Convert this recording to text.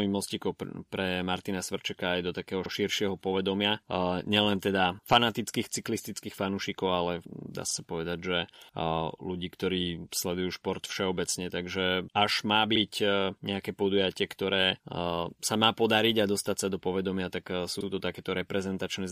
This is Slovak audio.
mostikom pre Martina Svrčeka aj do takého širšieho povedomia. Nielen teda fanatických cyklistických fanúšikov, ale dá sa povedať, že ľudí, ktorí sledujú šport všeobecne všeobecne, takže až má byť e, nejaké podujatie, ktoré e, sa má podariť a dostať sa do povedomia, tak e, sú to takéto reprezentačné